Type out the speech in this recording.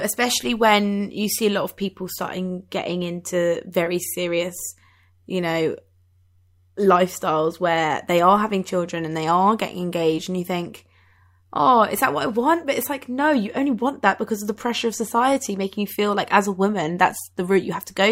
especially when you see a lot of people starting getting into very serious, you know, lifestyles where they are having children and they are getting engaged, and you think oh, is that what I want? But it's like, no, you only want that because of the pressure of society making you feel like as a woman, that's the route you have to go